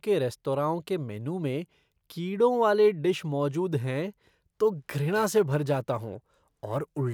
के रेस्तराओं के मेनू में कीड़ों वाले डिश मौजूद हैं तो घृणा से भर जाता हूँ और